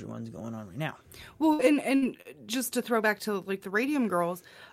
ones going on right now. Well, and and just to throw back to like the Radium Girls,